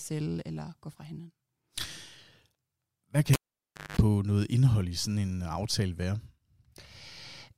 sælge eller gå fra hinanden. Hvad kan på noget indhold i sådan en aftale være?